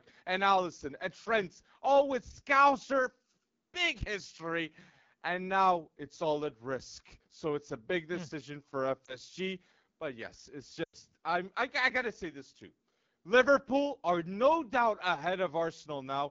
an Alisson, a Trent, all with Scouser big history. And now it's all at risk. So it's a big hmm. decision for FSG. But yes, it's just I'm I, I gotta say this too. Liverpool are no doubt ahead of Arsenal now